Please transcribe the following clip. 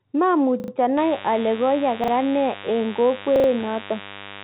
maamuch anai ale koyaaka ne eng kokwet noto